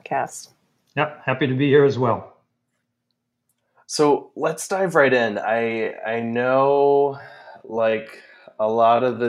podcast. Yep. Happy to be here as well. So let's dive right in. I, I know, like a lot of the